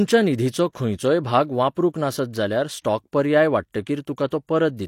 तुमच्या निधीचो खंयचोय भाग वापरूंक नासत जाल्यार स्टॉक पर्याय वांट्टकीर तुका तो परत दितात.